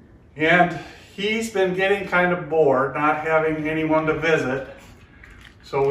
And he's been getting kind of bored not having anyone to visit. So